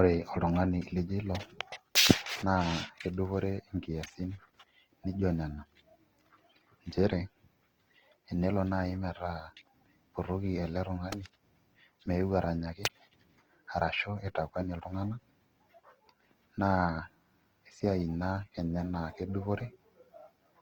Ore oltung'ani lijio ilo naa kedupore nkiasin nijio nena, enelo naai metaa ipotoki ele tung'ani meeu aranyaki arash itakuani iltung'anak naa esiai ina naa kedupore